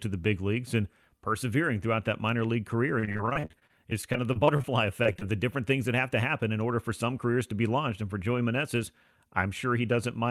to the big leagues and persevering throughout that minor league career. And you're right. It's kind of the butterfly effect of the different things that have to happen in order for some careers to be launched. And for Joey Meneses, I'm sure he doesn't mind